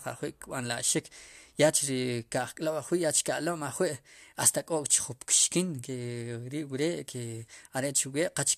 kb'anla'xik yach ke ajk'lob'ajwi' yach ke'alo'm ajwi' hasta k'ok chjun kpixkin ke ri'wre' arech wu wee qach